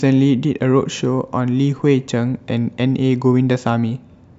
recently did A roadshow on Li Hui Cheng and N A Govindasamy